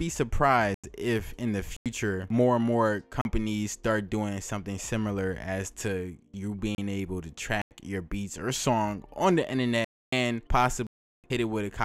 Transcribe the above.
be surprised if in the future more and more companies start doing something similar as to you being able to track your beats or song on the internet and possibly hit it with a